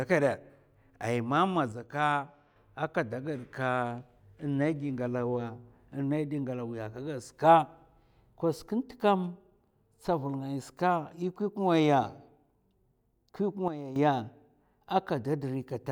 kèdè, ai ma madza kè a kada ghad ka in nai di ngalawa in nai di ngalawi ka ghad ska kos kint kam tsavul ngay ska i kwèk ngaya kwèk ngaya ya aka da dri kata